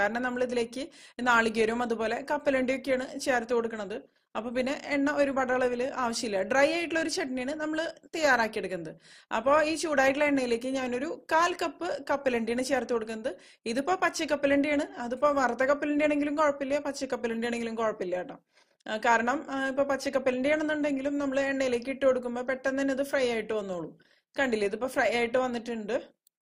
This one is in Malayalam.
കാരണം നമ്മൾ ഇതിലേക്ക് നാളികേരവും അതുപോലെ കപ്പലണ്ടിയൊക്കെയാണ് ചേർത്ത് കൊടുക്കുന്നത് അപ്പോൾ പിന്നെ എണ്ണ ഒരുപാട് അളവിൽ ആവശ്യമില്ല ഡ്രൈ ആയിട്ടുള്ള ഒരു ചട്നിയാണ് നമ്മൾ തയ്യാറാക്കി എടുക്കുന്നത് അപ്പോൾ ഈ ചൂടായിട്ടുള്ള എണ്ണയിലേക്ക് ഞാനൊരു കാൽ കപ്പ് കപ്പലണ്ടിയാണ് ചേർത്ത് കൊടുക്കുന്നത് ഇതിപ്പോൾ പച്ച കപ്പലണ്ടിയാണ് അതിപ്പോൾ വറുത്ത കപ്പലണ്ടി ആണെങ്കിലും കുഴപ്പമില്ല പച്ച കപ്പലണ്ടി ആണെങ്കിലും കുഴപ്പമില്ല കേട്ടോ കാരണം ഇപ്പൊ പച്ചക്കപ്പലിന്റെ ആണെന്നുണ്ടെങ്കിലും നമ്മൾ എണ്ണയിലേക്ക് ഇട്ട് കൊടുക്കുമ്പോൾ പെട്ടെന്ന് തന്നെ ഇത് ഫ്രൈ ആയിട്ട് വന്നോളൂ കണ്ടില്ലേ ഇതിപ്പോ ഫ്രൈ ആയിട്ട് വന്നിട്ടുണ്ട്